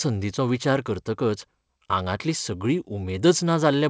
संदींचो विचार करतकच आंगांतली सगळी उमेदच ना जाल्लेभशेन